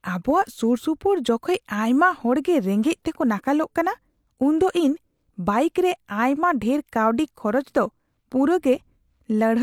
ᱟᱵᱚᱣᱟᱜ ᱥᱩᱨᱥᱩᱯᱩᱨ ᱡᱚᱠᱷᱮᱡ ᱟᱭᱢᱟ ᱦᱚᱲ ᱜᱮ ᱨᱮᱸᱜᱮᱡ ᱛᱮᱠᱚ ᱱᱟᱠᱟᱞᱚᱜ ᱠᱟᱱᱟ ᱩᱱᱫᱚ ᱤᱧ ᱵᱟᱭᱤᱠ ᱨᱮ ᱟᱭᱢᱟ ᱰᱷᱮᱨ ᱠᱟᱹᱣᱰᱤ ᱠᱷᱚᱨᱚᱪ ᱫᱚ ᱯᱩᱨᱟᱹᱜᱮ